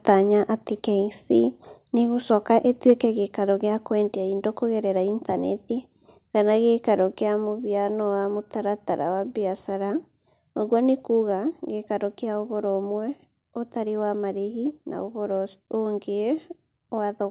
kĩratanya atĩ KEC nĩ ĩgũcoka ĩtuĩke gĩikaro gĩa kwendia indo kũgerera intaneti kana gĩikaro kĩa mũhiano wa mũtaratara wa biacara -ũguo nĩ kuuga, gĩikaro kĩa ũhoro umwe ũtarĩ wa marĩhi na ũhoro ungĩ wa